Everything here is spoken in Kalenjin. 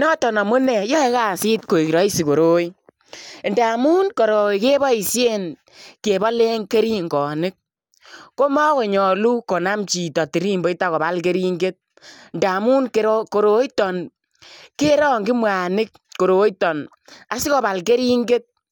noton amunei yae kazit koek Rahisi koroi ndamuun koroi kebaisheen kebaleen keringaniik komakonyaluu konaam chitoo tirimboit agobaaal keringeet ndamuun koroitaan kerangyiin mwanig koroitaan asikobaal keringeet